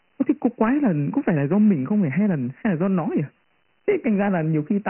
có thế cô quái là có phải là do mình không nhỉ hay là hay là do nó nhỉ thế thành ra là nhiều khi